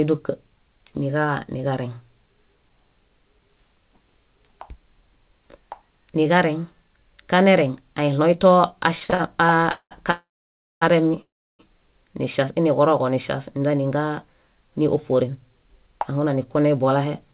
édoka niġareŋ, niġareŋ. Kañareŋ, aiɭõy too- aŝa- aa- karemi, niŝas iniġuroġom niŝas niźaniġaa ni- óṗuoren. Ahuneu nikunen ibolahe